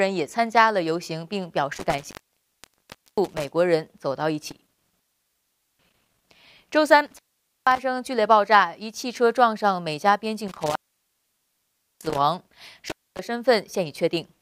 人也参加了游行，并表示国人走到一起。周三，生剧烈爆炸，一汽车撞上美加边境亡，受身份现已确定。